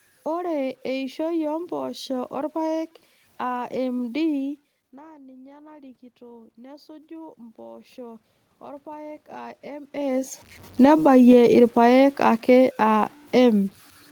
Ore eishoi oompoosho orpaek aa MD naaninye narikito nesuju mpoosho orpaek aa MS nebayie irpaek ake aa M.